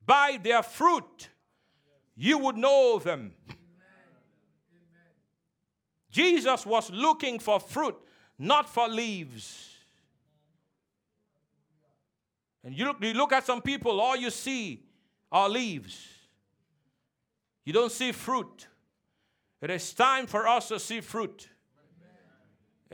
By their fruit, you would know them. Jesus was looking for fruit, not for leaves. And you look, you look at some people, all you see are leaves. You don't see fruit. It is time for us to see fruit.